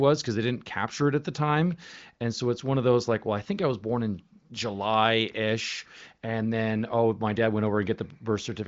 was because they didn't capture it at the time. And so it's one of those like, well, I think I was born in July ish, and then oh, my dad went over and get the birth certificate